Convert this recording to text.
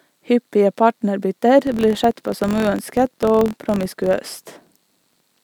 Hyppige partnerbytter blir sett på som uønsket og promiskuøst.